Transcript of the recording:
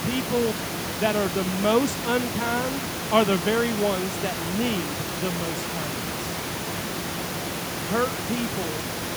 people that are the most unkind are the very ones that need the most kindness. Hurt people